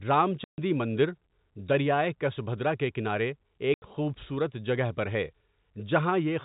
رامچندی مندر، دریائے کسبھدرا کے کنارے ایک خوبصورت جگہ پر ہے جہاں یہ